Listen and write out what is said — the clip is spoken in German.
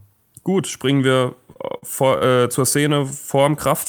Gut, springen wir äh, vor, äh, zur Szene vorm